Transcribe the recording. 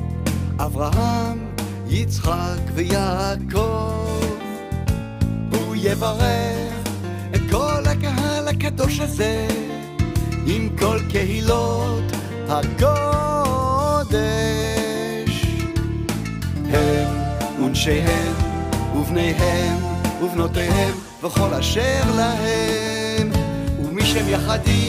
אברהם, יצחק ויעקב הוא יברך את כל הקהל הקדוש הזה עם כל קהילות הקודש הם ונשיהם ובניהם ובנותיהם וכל אשר להם ומי שהם יחדים